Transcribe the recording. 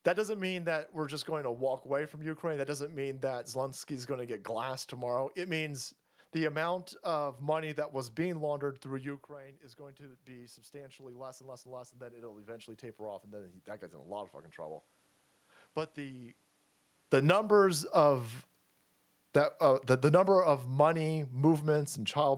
That doesn't mean that we're just going to walk away from Ukraine. That doesn't mean that Zelensky is going to get glass tomorrow. It means the amount of money that was being laundered through Ukraine is going to be substantially less and less and less, and then it'll eventually taper off, and then he, that guy's in a lot of fucking trouble. But the the numbers of that uh, the, the number of money movements and child